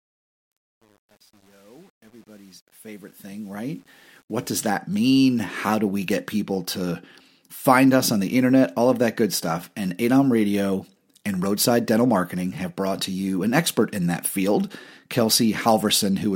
going to talk a little SEO, everybody's favorite thing, right? What does that mean? How do we get people to find us on the internet? All of that good stuff. And ADOM Radio and Roadside Dental Marketing have brought to you an expert in that field, Kelsey Halverson, who